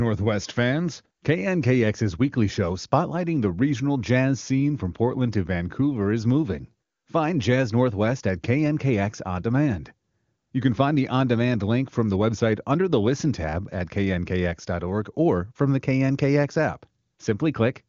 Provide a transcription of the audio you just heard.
Northwest fans. KNKX's weekly show spotlighting the regional jazz scene from Portland to Vancouver is moving. Find Jazz Northwest at KNKX On Demand. You can find the on demand link from the website under the Listen tab at knkx.org or from the KNKX app. Simply click